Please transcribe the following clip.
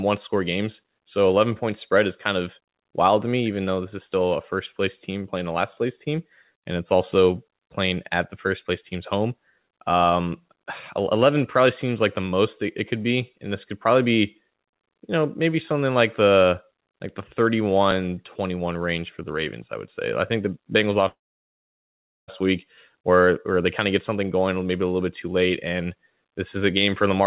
one score games. So eleven point spread is kind of wild to me, even though this is still a first place team playing a last place team, and it's also playing at the first place team's home. Um, 11 probably seems like the most it, it could be, and this could probably be, you know, maybe something like the like the 31 21 range for the Ravens, I would say. I think the Bengals last week where where they kind of get something going maybe a little bit too late. And this is a game for Lamar